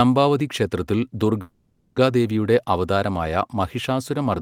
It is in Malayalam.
ചമ്പാവതി ക്ഷേത്രത്തിൽ ദുർഗ്ഗാദേവിയുടെ അവതാരമായ മഹിഷാസുരമർദിനിയുടെ